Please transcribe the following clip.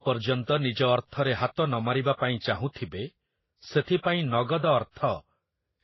ପର୍ଯ୍ୟନ୍ତ ନିଜ ଅର୍ଥରେ ହାତ ନମାରିବା ପାାଇଁ ଚାହୁଁଥିବେ, ସେଥିପାଇଁ ନଗଦ ଅର୍ଥ